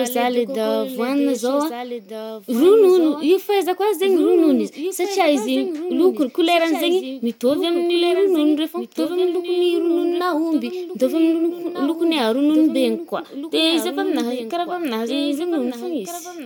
lait de coco – lait de choja – lait d’avoine zao ah, ronono. Io fahaizako azy zaigny ronono izy, satrià izy lokony couleurany zaigny mitôvy amin’ny ronono reo fô mitovy amy lokon’ny rononon’aomby, mitôvy amin’ny lok-lokon’ny ronono bengy koa. De zay fô aminà e. ka rahafa aminà